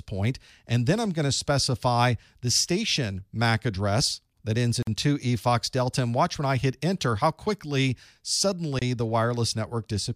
point, and then I'm going to specify the station MAC address that ends in 2E Fox Delta. And watch when I hit enter how quickly, suddenly, the wireless network